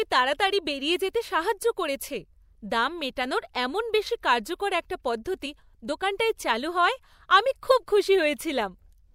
তাড়াতাড়ি বেরিয়ে যেতে সাহায্য করেছে, দাম মেটানোর এমন বেশি কার্যকর একটা পদ্ধতি দোকানটায় চালু হওয়ায় আমি খুব খুশি হয়েছিলাম।